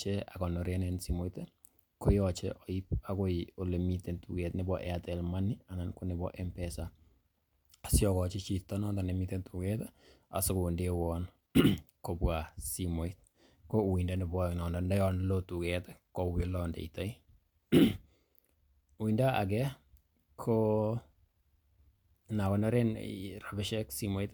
agonoren en simoit koyoche aib agoi olemiten tuget nebo Airtle Money anan ko nebo M-Pesa asi ogochi chito noton nebo tuget asikondewon kobwa simoit kouindo nebo oeng nono ndoyon lo tuget ko uiy ole ondeitoi, uindo age ko iinakonoren rabishek simoit